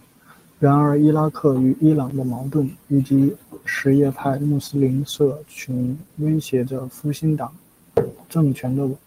然而伊拉克与伊朗的矛盾以及什叶派穆斯林社群威胁着复兴党政权的稳